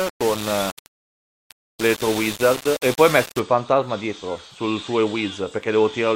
con l'Electro eh, Wizard e poi metto il fantasma dietro sul suo Wiz perché devo tirarlo